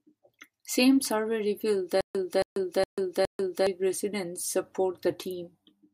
Same survey revealed that Aviv residents support the team.